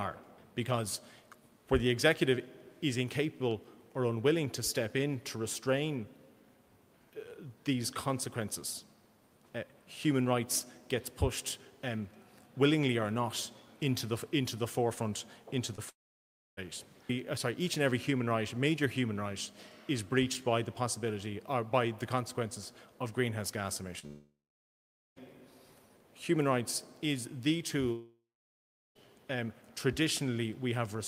are, because where the executive is incapable or unwilling to step in to restrain uh, these consequences, uh, human rights gets pushed, um, willingly or not, into the, into the forefront into the debate. The, uh, sorry, each and every human right, major human right, is breached by the possibility or uh, by the consequences of greenhouse gas emissions. human rights is the tool um, traditionally we have